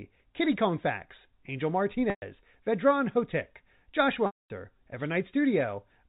Kitty Kong Facts, Angel Martinez, Vedran Hotik, Joshua Hunter, Evernight Studio,